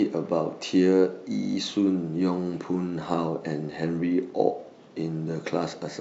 about Tear Ee Soon Yong Pung How and Harry ORD in The class